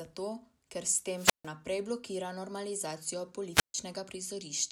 zato, ker s tem naprej blokira normalizacijo političnega prizorišča.